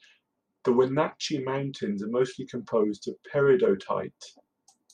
The Wenatchee Mountains are mostly composed of peridotite.